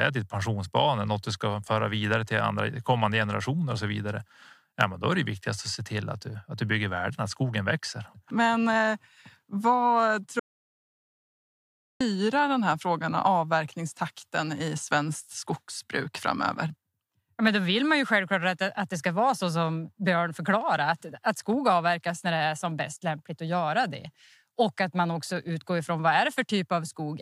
är ditt pensionsbarn, något du ska föra vidare till andra kommande generationer och så vidare. Ja, men då är det viktigast att se till att du, att du bygger värden, att skogen växer. Men eh, vad tror styra den här frågan om avverkningstakten i svenskt skogsbruk framöver? Ja, men då vill man ju självklart att, att det ska vara så som Björn förklarar, att, att skog avverkas när det är som bäst lämpligt att göra det och att man också utgår ifrån vad är det för typ av skog?